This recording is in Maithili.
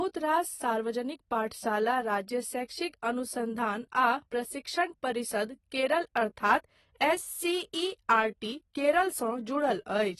बहुत रास सार्वजनिक पाठशाला राज्य शैक्षिक अनुसन्धान आ प्रशिक्षण परिषद, केरल अर्थात एससीईआरटी केरल सँ जुड़ल अछि।